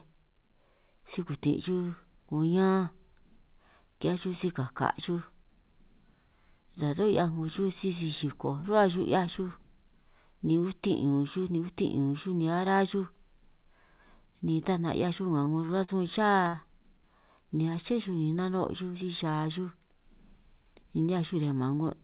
si kutin' xuj 'ngo ñanj ki'hiaj xuj sikaka' xuj, ta run' 'hiaj 'ngo xuj sisi xikoj ruhua xuj 'hiaj xuj ni utin' ñun xuj ni utin' ñunj xuj ni ara xuj ni taj nanj 'hiaj xuj nga 'ngo rasun xa, ni aché xuj ni nano' xuj si xa xuj ni nihiaj xuj riñan man 'ngo